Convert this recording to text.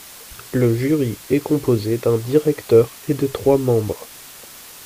: Le jury est composé d’un directeur et de trois membres.